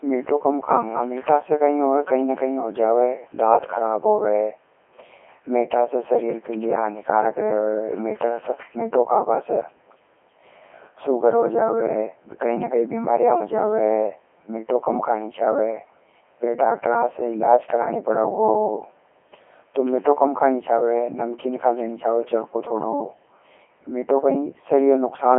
मीठो कम खांगा। मीठा खाबा से कई ने कई हो जावे। दांत खराब होवे। मीठो खाबो शरीर के लिए हानिकारक रेवे। मीठो खाबा से शुगर हो जावे। ओर भी कई ने कई हो जावे। मीठो कम खाणी छावे फेर डॉक्टर से इलाज करानी पड़े। मीठो